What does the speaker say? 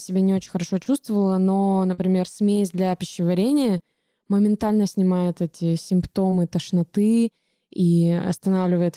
себя не очень хорошо чувствовала, но, например, смесь для пищеварения моментально снимает эти симптомы тошноты и останавливает